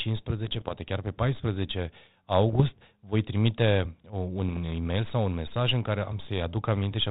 15, poate chiar pe 14 august, voi trimite un e-mail sau un mesaj în care am să-i aduc aminte și